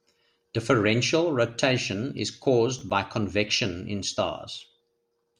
Differential rotation is caused by convection in stars.